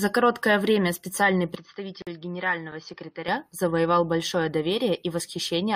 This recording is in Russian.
За короткое время Специальный представитель Генерального секретаря завоевал большое доверие и восхищение